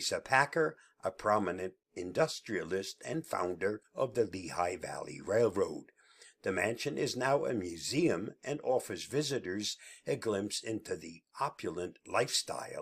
Asa Packer, a prominent industrialist and founder of the Lehigh Valley Railroad. The mansion is now a museum and offers visitors a glimpse into the opulent lifestyle